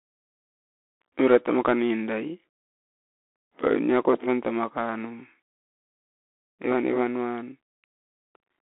oirat tamaka nuin da i pura niakot oin tamaka no. Evan-evan uan